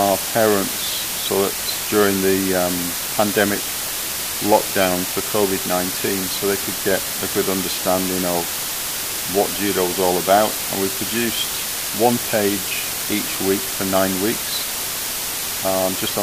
our parents so that during the um, pandemic lockdown for COVID 19, so they could get a good understanding of what judo was all about. And we produced one page each week for nine weeks, uh, just on